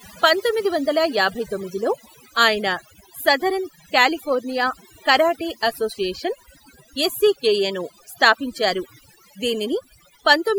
పంతొమ్మిది వందల యాభైతొమ్మిదిలో ఆయన southern California karate association, SCKA ను స్థాపించారు, దీనిని పంతొమ్మిది